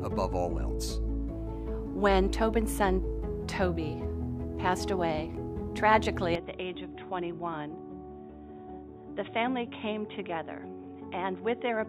above all else. When Tobin's son Toby passed away tragically at the age of 21, the family came together and with their